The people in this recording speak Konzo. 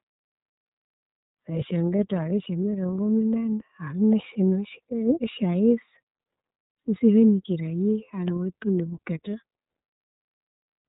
Esyengetha haali esyomwomiringu minene, haalihu nesino esyehaasi sisihanikire ayihii aliwe tuu nibuketa